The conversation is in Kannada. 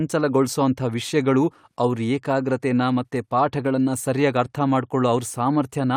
ಚಂಚಲಗೊಳ್ಸೋಂಥ ವಿಷ್ಯಗಳು ಅವ್ರ್ ಏಕಾಗ್ರತೆನ ಮತ್ತೆ ಪಾಠಗಳ್ನ ಸರ್ಯಾಗ್ ಅರ್ಥಮಾಡ್ಕೊಳೋ ಅವ್ರ್ ಸಾಮರ್ಥ್ಯನ